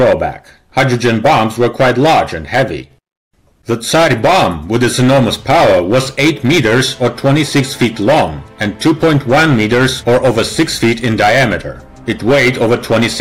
drawback hydrogen bombs were quite large and heavy. The Tsar bomb, with its enormous power, was 8 meters or 26 feet long and 2.1 meters or over 6 feet in diameter. It weighed over 26